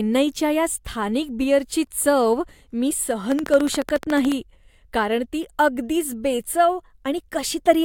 चेन्नईच्या या स्थानिक बिअरची चव मी सहन करू शकत नाही, कारण ती अगदीच बेचव आणि कशीतरी